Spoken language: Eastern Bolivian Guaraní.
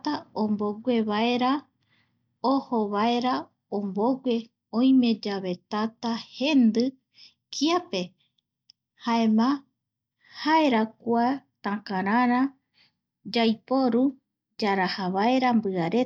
ombogue vaera, ojo vaera ombogue oime yave tata jendi kiape, jaema jaera. Kua takarara yaiporu yaraja vaera mbiareta